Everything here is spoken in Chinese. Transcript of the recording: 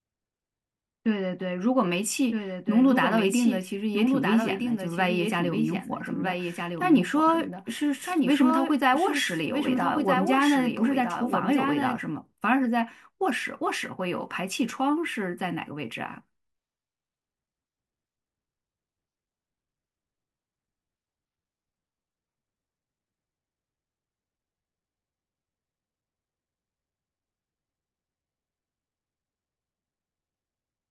对对对，如果煤气浓度达到一定的，其实也挺危险的，就是万一家里有明火什么的。但是你说是是为什么它会在卧室里有味道？我们家呢不是在厨房有味道，是吗？反而是在卧室，卧室会有排气窗是在哪个位置啊？